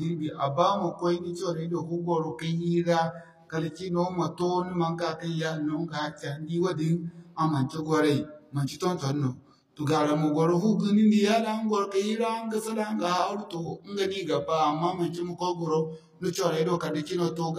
jirbi a ba ma koy ni coray do ka gwaro ka hira kala cino ma to ni man ka kin iyali no ɲga hacca. Ni di wadin a manci gwaray manci ton-toni no gaara ma gwaro fu nin da ni iyalo araŋ ga gwaro ka hiira araŋ ga salan araŋ ga haaru ɲga no i ga ba. Amma manci ni ma koy gwaro ni coray do kala da cino to ga